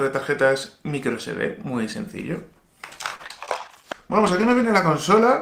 de tarjetas microSD, muy sencillo. Bueno, pues aquí nos viene la consola,